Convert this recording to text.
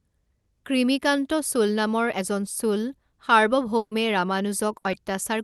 কৃমিকান্ত চোল নামৰ এজন চোল সাৰ্বভৌমে ৰামানুজক অত্যাচাৰ